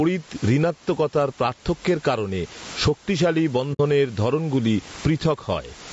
তড়িৎঋনাত্মকতার পার্থক্যের কারণে শক্তিশালী বন্ধনের ধরণগুলি পৃথক হয়